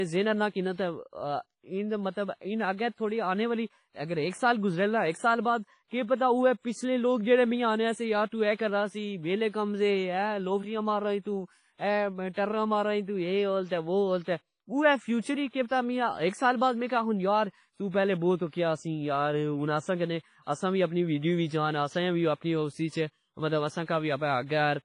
ذہنہچ نا کنا تہ اگہ تھوڑی آنہ وولی اگر اک سال گزرہ نا کہ پتا او پچھلے لوگ جیڑے می آکھنے کہ تو اہ کرنا سی ویلے کم سے اے لوفریاں مارنا سی تو اہہ ٹرنا مارنا سی تو اے اول تے وہ ہول تہ اوہہ فیوچر اچ تہ اک سال بعد مکی آکھن یار تو پہلے بوت کئیا سی یار ہن اسا وی اپنی ویڈیو وچ آن اسا وی آپنی اوس وچ مطلب اساں کی وی اگہ آن